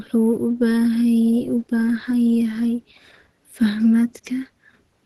wuxuu u baahan yahay fahamka